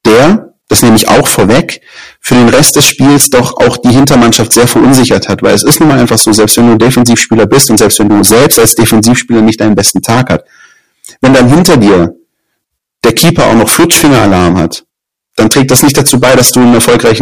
der, das nehme ich auch vorweg, für den Rest des Spiels doch auch die Hintermannschaft sehr verunsichert hat. Weil es ist nun mal einfach so, selbst wenn du Defensivspieler bist und selbst wenn du selbst als Defensivspieler nicht deinen besten Tag hat, wenn dann hinter dir der Keeper auch noch Flutschfingeralarm hat, dann trägt das nicht dazu bei, dass du einen erfolgreichen